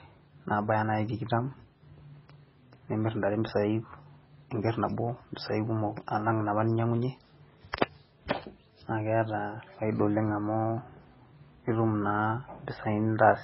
naabaya duo naaji tikitam. nimir intare impisai, enker nabo, imoisai kumokalang inapa ninyiang'unye, naa keeta faida oleng amu itum naa imoisai nintaas